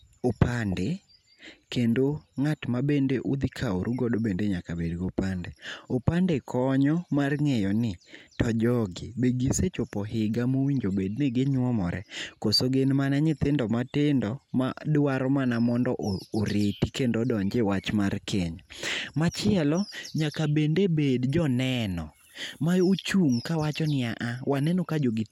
opande, kendo ngat mabende udhi kawru godo nyaka bed gi opande, opande konyo mar ngeyo ni to jogi, gisepchopo higa mowinjo bed ni ginyuomore koso gin mana nyithindo matindo madwaro mana mondo oreti kendo odonje wach mar keny. Machielo nyaka bende bed joneno ma ochung ka wachoni aha, waneno ka jogi